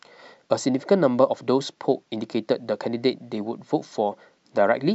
a significant number of those polled indicated the candidate they would vote for directly